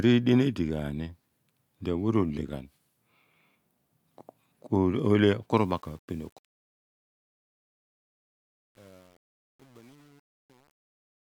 Aridien edigha ni di a weh r'ooleghe ghan ku ro lea bin okuru baku r'a pinoogh otumani,